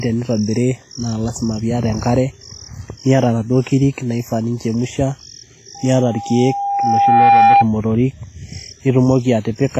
tenitobiri naa lasima pee iyata enkare, niata inaduoo kiri naifaa ninchemusha. nitumoki atipik